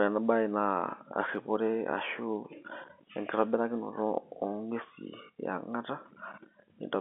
ena baye naa erripore ashu enkitobirakinoto oong'uesi e ang'ata